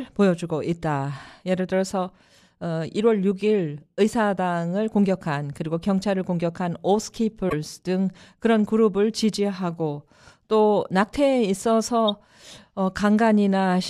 보여주고 있다. 예를 들어서 어, 1월 6일 의사당을 공격한 그리고 경찰을 공격한 오스키퍼스 등 그런 그룹을 지지하고 또 낙태에 있어서 어, 강간이나